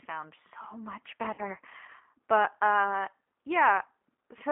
sound so much better. But uh, yeah,